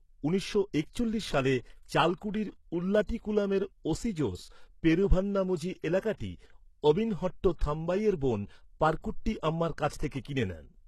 উনিশশো একচল্লিশ সালে চালকুডির উল্লাটিকুলামের ওসি জোস পেরুভান্নামুঝি এলাকাটি অবিনহট্ট থামবাইয়ের বোন পারকুট্টি আম্মার কাছ থেকে কিনে নেন।